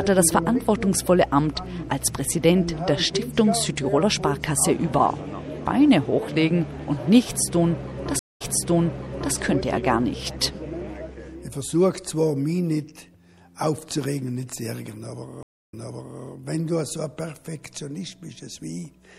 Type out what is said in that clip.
hat er das verantwortungsvolle Amt als Präsident der Stiftung Südtiroler Sparkasse über. Beine hochlegen und nichts tun, das könnte er gar nicht. Er versucht zwar, mich nicht aufzuregen, nicht zu ärgern, aber wenn du so ein Perfektionist bist, es wie ich,